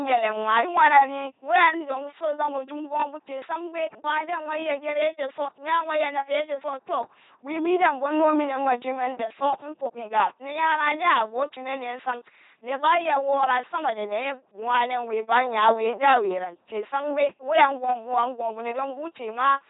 inyana waxan don so ban demma iyageranteso to inno mina inpuga ne nyaran den ago tunane sa neba iya wuran sama da nyenwanan we da we ran tesam be weyan and gumb